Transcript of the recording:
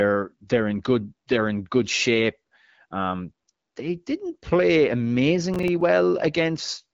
they're they're in good they're in good shape. Um, they didn't play amazingly well against